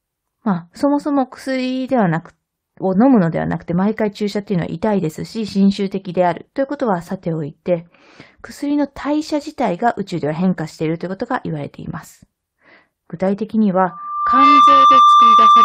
まあ、そもそも薬ではなく、を飲むのではなくて、毎回注射っていうのは痛いですし、侵襲的であるということはさておいて、薬の代謝自体が宇宙では変化しているということが言われています。具体的には、肝臓で作り出される